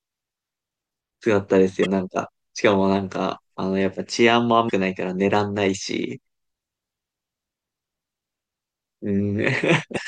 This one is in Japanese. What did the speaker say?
つかったですなんか、しかもなんか、あの、やっぱ治安もあんくないから寝らんないし、うん。